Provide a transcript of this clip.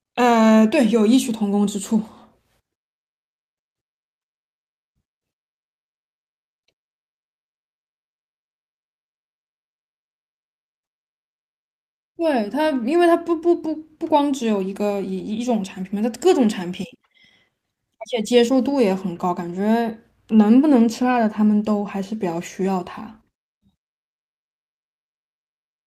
呃，对，有异曲同工之处。对它，因为它不不不不光只有一个一一种产品嘛，它各种产品，而且接受度也很高，感觉能不能吃辣的他们都还是比较需要它。